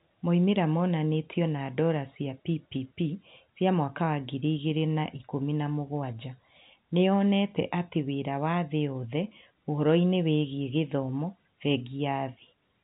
Moimĩrĩra monanĩtio na dora cia PPP cia mwaka wa ngiri igĩri na ikũmi na mũgwanja. Nĩ yonete atĩ wĩra wa thĩ yothe ũhoro-inĩ wĩgiĩ gĩthomo, Bengi ya Thĩ.